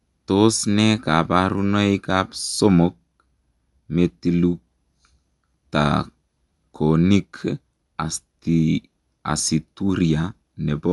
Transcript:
Tos nee kabarunoik ap somok metiklutakonic asituria nepoo